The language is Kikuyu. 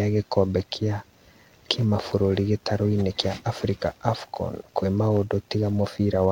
ya gĩkombe kĩa kĩmabũrũri gĩtaro-inĩ kĩa Afrika Afcon kwĩ maũndũ tiga mũbira wa